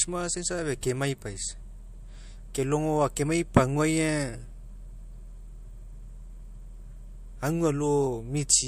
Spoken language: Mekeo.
christmas isa fekemai paisa kelogo akemai e'i paguai aga agualo tsitsi